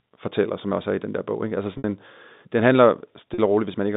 fortæller, som også er i den der bog. Ikke? Altså sådan en, den handler stille og roligt, hvis man ikke har